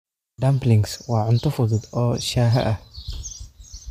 Dumplings waa cunto fudud oo shaaha ah.